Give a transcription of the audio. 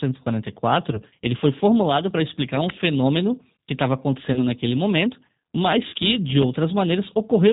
1944, ele foi formulado para explicar um fenômeno que estava acontecendo naquele momento, mas que, de outras maneiras, ocorreu